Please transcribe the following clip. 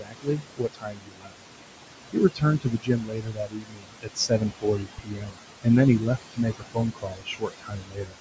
exactly what time he left. He returned to the gym later that evening at 7:40 p.m. and then he left to make a phone call a short time later.